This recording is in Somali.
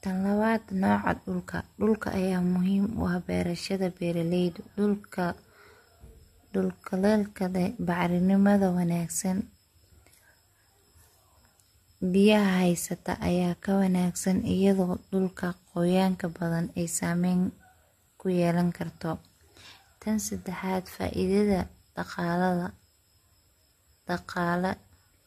Tan labaad, nocaa dhulka, dhulka aya muhim u ah berashada beraleydu dhulka ,dhul kuleylka dee bacrinimada wanagsan biyaha heysata aya ka wanagsan iaydoo dhulka qoyanka badan ay sameyn kuyelan karto. Tan sedaxaad, faiidada dhaqaaladha, dhaqaala